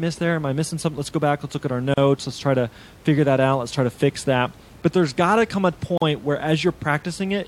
miss there? Am I missing something? Let's go back, let's look at our notes, let's try to figure that out, let's try to fix that. But there's got to come a point where, as you're practicing it,